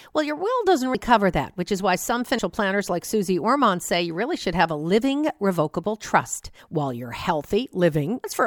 Well, your will doesn't really cover that, which is why some financial planners like Suze Orman say you really should have a living revocable trust. While you're healthy, living, transfer